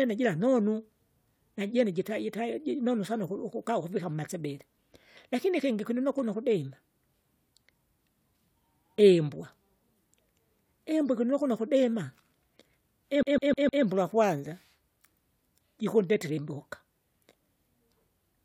jira nonu, najene jita- jitae- jinonu sana ukuka ukuvika mmasebele, lakini ikingi ikinokuno ukudima. Iimbwa, imbwa ikinokuno kudima, imbula kwanza, jikundetile imbuka,